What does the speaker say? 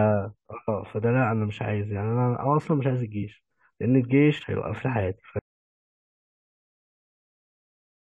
اه فده لا انا مش عايز يعني انا أنا اصلا مش عايز الجيش لان الجيش هيوقف لي حياتي فاهم